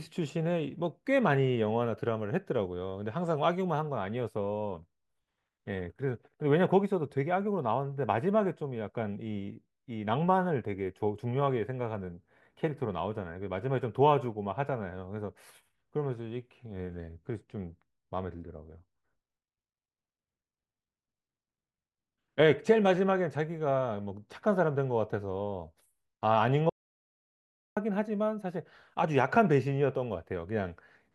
출신의 뭐 꽤 많이 영화나 드라마를 했더라고요. 근데 항상 악역만 한 건 아니어서. 예, 그래서, 근데 왜냐면 거기서도 되게 악역으로 나왔는데 마지막에 좀 약간 이, 이 낭만을 되게 조- 중요하게 생각하는 캐릭터로 나오잖아요. 그 마지막에 좀 도와주고 막 하잖아요. 그래서 그러면서 이렇게, 예, 네. 그래서 좀 마음에 들더라고요. 예, 제일 마지막엔 자기가 뭐 착한 사람 된 것 같아서, 아, 아닌 것 하긴 하지만 사실 아주 약한 배신이었던 것 같아요. 그냥,